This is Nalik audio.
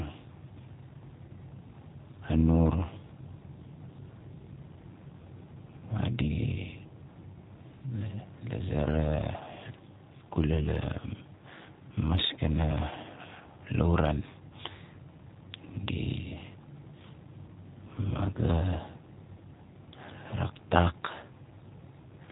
a nur madi la zera ikula maskana lauran di ma ga raktak